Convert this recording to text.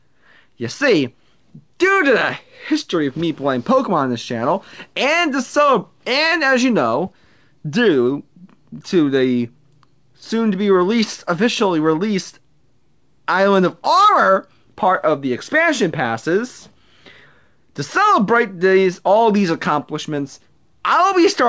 You see, due to the history of me playing Pokemon on this channel, and the so and as you know, due to the soon to be released, officially released Island of Armor part of the expansion passes. To celebrate these all these accomplishments, I'll be